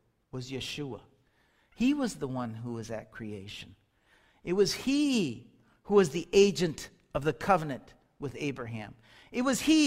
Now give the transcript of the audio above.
was Yeshua. He was the one who was at creation. It was he who was the agent of the covenant with Abraham. It was he